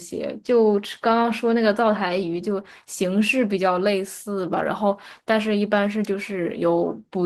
些，就吃刚刚说那个灶台鱼，就形式比较类似吧。然后，但是一般是就是有捕